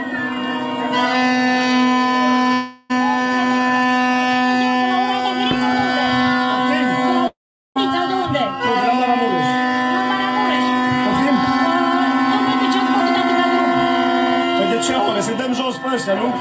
să nu?